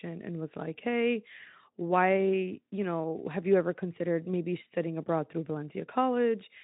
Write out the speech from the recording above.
and was like, hey, why, you know, have you ever considered maybe studying abroad through Valencia College?